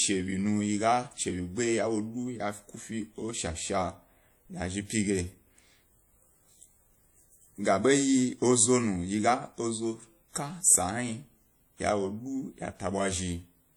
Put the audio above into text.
chiwyi nu, he ga gbma yaw o du yak u fi eshasha ya zhi pyi ge, ga o ye ezonu ka sa hna, yaw o du ya ta bwa zhi,